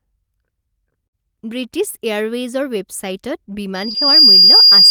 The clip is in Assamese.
ব্ৰিটিছ এয়াৰৱেইজৰ ৱেবছাইটত বিমান সেৱাৰ মূল্য আচৰিত